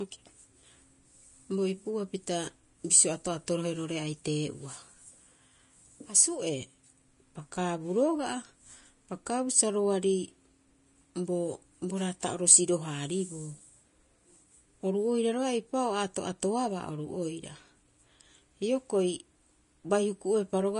bo ipu'ua pita bisio ato'atorohe roo'ore aitee'oa, asu'ee, pakaabu roga'a pakaabu sa roari bo bo raata'oro siro- haariboo. Oru oira roga'a eipa'oo a ato'atoabaa, oru oira. Hioko'i bai huku'oepa rogaa